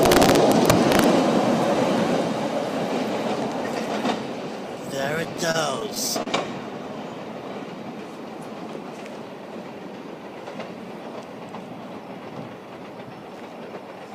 those.